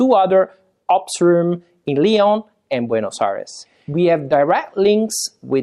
other ops room in Lyon and Buenos Aires. We have direct links with